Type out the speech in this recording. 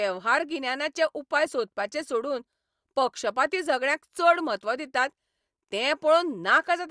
वेव्हारगिन्यानाचे उपाय सोदपाचें सोडून पक्षपाती झगड्यांक चड म्हत्व दितात तें पळोवन नाका जाता